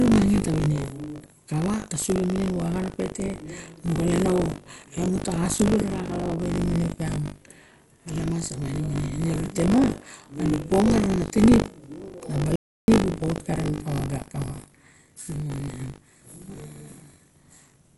rumangin tawin kawa ta swo minin auk axan na pete mauk xalen a o lamun ta xa slo ra ra xilap awai ne mine opiang a lamas awaine ine wite ma muraba ongat ana tinip taba of karen ka balana waga ne mmon miang?